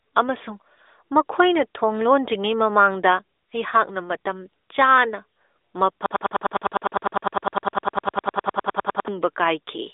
ꯑꯃꯁꯨꯡ ꯃꯈꯣꯏꯅ ꯊꯣꯡ ꯂꯣꯟꯗ꯭ꯔꯤꯉꯩ ꯃꯃꯥꯡꯗ ꯑꯩꯍꯥꯛꯅ ꯃꯇꯝꯆꯥꯅ ꯃꯐꯝ ꯅꯤꯡꯕ ꯀꯥꯏꯈꯤ ꯫